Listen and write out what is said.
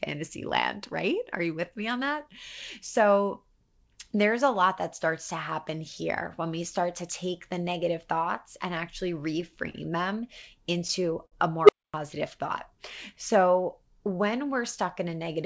fantasy land, right? Are you with me on that? So there's a lot that starts to happen here when we start to take the negative thoughts and actually reframe them into a more positive thought. So when we're stuck in a negative